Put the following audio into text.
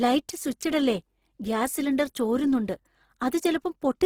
Light സ്വിച്ചിടല്ലേ. Gas cylinder ചോരുന്നുണ്ട്, അത് ചെലപ്പം